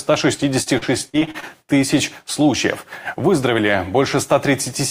166 тысяч случаев. Выздоровели больше 137